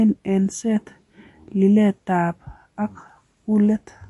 eng'set, liletab ak kulet.